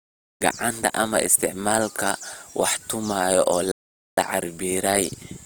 Gacanta ama isticmaalka wax tumaya oo la cabbiray.